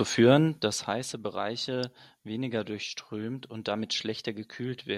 führen, dass heiße Bereiche weniger durchströmt und damit schlechter gekühlt